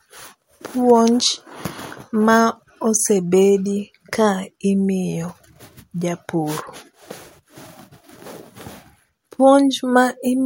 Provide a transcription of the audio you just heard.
puonj ma osebedi kaimiyo japur. Puonj ma